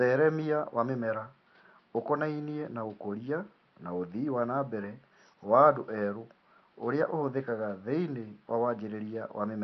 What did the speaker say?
ũtheremia wa mĩmera ũkonainie na ũkũria na ũthii wana mbere wa andũ erũ ũrĩa ũhũthĩkaga thĩinĩ wa wanjĩrĩria wa